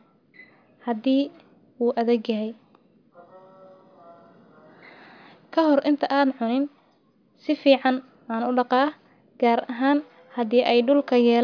hadii uu udhag yahay kahor intaa an cuniin saficiin an udaqaa gaar ahan hadii ay dulka